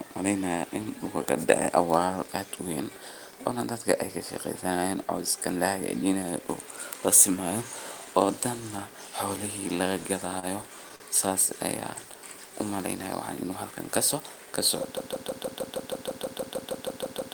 kale waa muhiim in ganacsatada badarka ay yeeshaan aqoon ku saabsan baahida suuqyada dibadda taas oo ka caawin karta inay beegsadaan dalal gaar ah oo raadinaya noocyada badarka ee kenya kasoo saarto